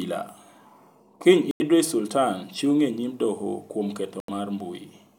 Obila: Kiny Idris Sultan chung' e nyim doho kuom ketho mar mbui.